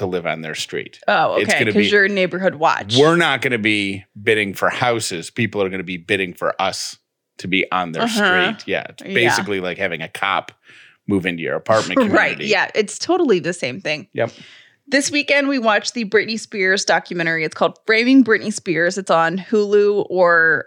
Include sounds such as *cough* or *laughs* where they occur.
live on their street. Oh, okay. Because your neighborhood watch. We're not going to be bidding for houses. People are going to be bidding for us to be on their uh-huh. street. Yeah. It's basically yeah. like having a cop move into your apartment *laughs* community. right. Yeah. It's totally the same thing. Yep. This weekend, we watched the Britney Spears documentary. It's called Framing Britney Spears. It's on Hulu or